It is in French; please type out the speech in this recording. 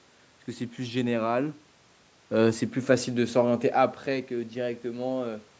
parce que c'est plus général, euh, c'est plus facile de s'orienter après que directement. euh,